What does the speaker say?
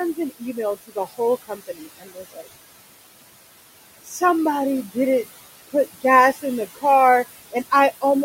an email to the whole company and was like, somebody didn't put gas in the car and I almost